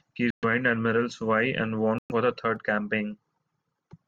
Ki joined Admirals Yi and Won for the third campaign.